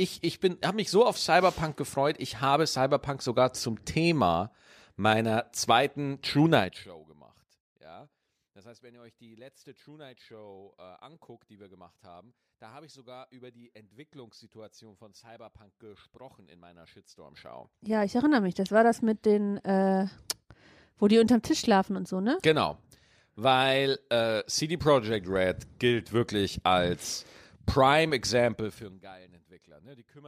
ich, ich bin, habe mich so auf Cyberpunk gefreut, ich habe Cyberpunk sogar zum Thema meiner zweiten True Night Show gemacht. Ja. Das heißt, wenn ihr euch die letzte True Night Show äh, anguckt, die wir gemacht haben, da habe ich sogar über die Entwicklungssituation von Cyberpunk gesprochen in meiner Shitstorm-Show. Ja, ich erinnere mich. Das war das mit den äh, wo die unterm Tisch schlafen und so, ne? Genau. Weil äh, CD Projekt Red gilt wirklich als Prime Example für einen geilen Entwickler. Ne? Die kümmern